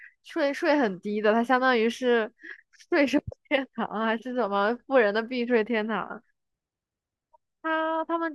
税税很低的，它相当于是税收 天堂还是什么富人的避税天堂。它他们